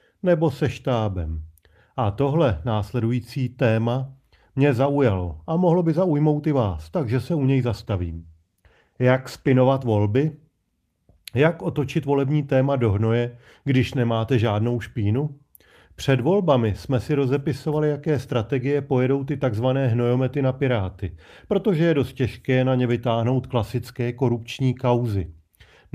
nebo se štábem. A tohle následující téma mě zaujalo a mohlo by zaujmout i vás, takže se u něj zastavím jak spinovat volby, jak otočit volební téma do hnoje, když nemáte žádnou špínu? Před volbami jsme si rozepisovali, jaké strategie pojedou ty tzv. hnojomety na Piráty, protože je dost těžké na ně vytáhnout klasické korupční kauzy.